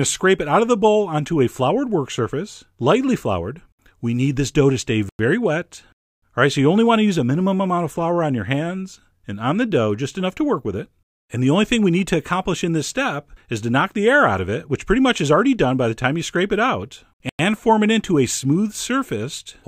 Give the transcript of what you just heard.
to scrape it out of the bowl onto a floured work surface, lightly floured. We need this dough to stay very wet. All right, so you only want to use a minimum amount of flour on your hands and on the dough, just enough to work with it. And the only thing we need to accomplish in this step is to knock the air out of it, which pretty much is already done by the time you scrape it out, and form it into a smooth surfaced